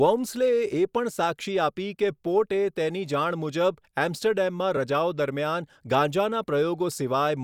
વૌમસ્લેએ એ પણ સાક્ષી આપી કે પોર્ટે તેની જાણ મુજબ એમ્સ્ટરડેમમાં રજાઓ દરમિયાન ગાંજાના પ્રયોગો સિવાય